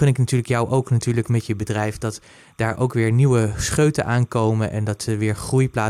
gun ik natuurlijk jou ook natuurlijk met je bedrijf, dat daar ook weer nieuwe scheuten aankomen en dat er weer groei